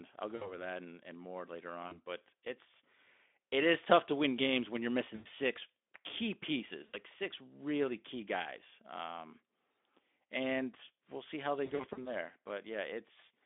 I'll go that and, and more later on. But it's it is tough to win games when you're missing six key pieces, like six really key guys. Um, and we'll see how they go from there. But yeah, it's